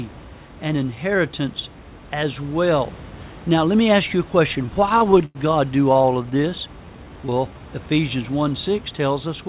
an inheritance as well. Now, let me ask you a question. Why would God do all of this? Well, Ephesians 1 6 tells us